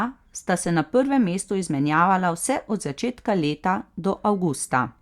sta se na prvem mestu izmenjevala vse od začetka leta do avgusta.